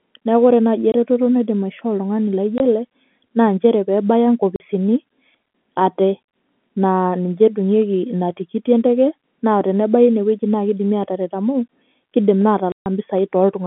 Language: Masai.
neeku ore naaji eretoto naidim aishoo oltungani laijo ele naa nchere pee ebaya, inkopisini ate, naa ninche etumieki ina tikiti enteke, na tenebaya ine wueji naa kidimi aataret amu, kidim na atalaa mpisai tooltunganak